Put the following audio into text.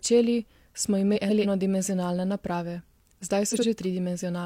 začeli, smo imeli enodimenzionalne naprave, zdaj so že tridimenzionalne.